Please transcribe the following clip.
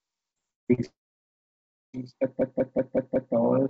"Bixa is a tall